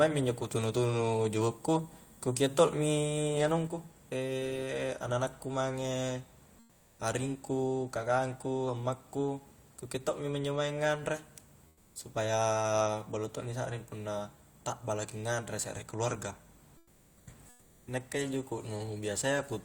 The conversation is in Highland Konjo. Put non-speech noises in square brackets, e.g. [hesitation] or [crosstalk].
maing mi injo ku tunu-tunu juku' ku ku keo tommi anungku, [hesitation] anak-anakku mange aringku, kakangku, ammaku, ku keo tokmi mae injo nganre supaya ballo to' ni sakring punnaa takbala ki nganre sekre keluarga nakke juku' nu biasayya ku tunu